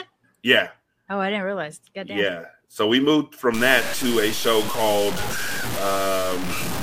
Yeah. Oh, I didn't realize. Goddamn. Yeah. So we moved from that to a show called um,